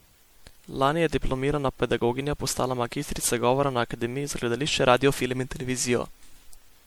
Lani je diplomirana pedagoginja postala magistrica govora na Akademiji za gledališče, radio, film in televizijo.